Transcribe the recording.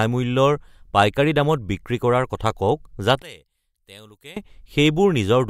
মূল্যৰ পাইকাৰী দামত বিক্ৰী কৰাৰ কথা কওক যাতে তেওঁলোকে সেইবোৰ নিজৰ